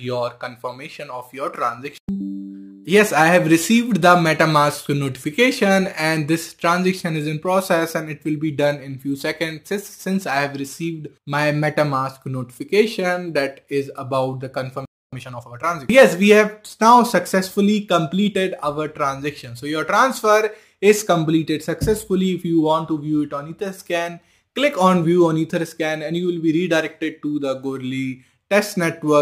your confirmation of your transaction. Yes, I have received the MetaMask notification and this transaction is in process and it will be done in few seconds since I have received my MetaMask notification that is about the confirmation of our transaction. Yes, we have now successfully completed our transaction. So your transfer is completed successfully. If you want to view it on Etherscan, click on view on Etherscan and you will be redirected to the Goerli test network